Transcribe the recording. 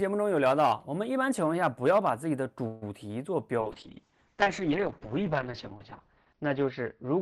节目中有聊到，我们一般情况下不要把自己的主题做标题，但是也有不一般的情况下，那就是如